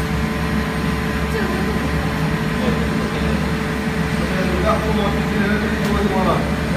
就是那个，嗯。哎，你那后方机器人是去什么地方了？